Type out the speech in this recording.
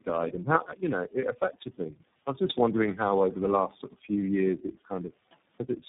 died, and how you know it affected me. I was just wondering how over the last sort of few years, it's kind of has it